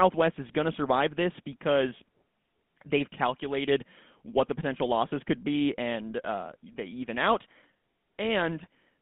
Southwest is going to survive this because they've calculated what the potential losses could be and uh, they even out? And